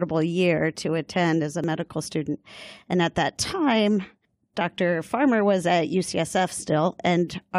year to attend as a medical student. And at that time, Dr. Farmer was at UCSF still, and